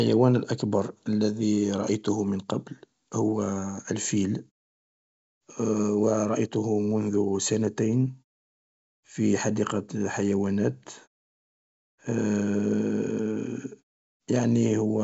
الحيوان الأكبر الذي رأيته من قبل هو الفيل و رأيته منذ سنين في حديقة حيوانات يعني هو